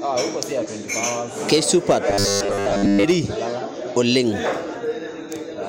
Keisupat Mary oleng